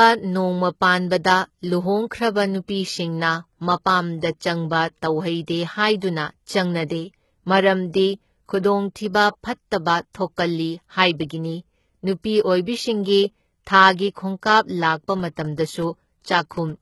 ꯅꯣꯡꯃ ꯄꯥꯟꯄꯗ ꯂꯨꯍꯣꯡꯈ꯭ꯔꯕ ꯅꯨꯄꯤꯁꯤꯡꯅ ꯃꯄꯥꯝꯗ ꯆꯪꯕ ꯇꯧꯍꯩꯗꯦ ꯍꯥꯢꯗꯨꯅ ꯆꯪꯅꯗꯦ, ꯃꯔꯝꯗꯤ ꯈꯨꯗꯣꯡꯊꯤꯕ ꯐꯠꯇꯕ ꯊꯣꯛꯀꯜꯂꯤ ꯍꯥꯏꯕꯒꯤꯅꯤ꯫ ꯅꯨꯄꯤ ꯑꯣꯏꯕꯤꯁꯤꯡꯒꯤ ꯊꯥꯒꯤ ꯈꯣꯡꯀꯥꯞ ꯂꯥꯛꯄ ꯃꯇꯝꯗꯁꯨ ꯆꯥꯈꯨꯝ